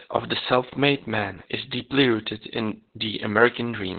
of the self-made man is deeply rooted in the American Dream.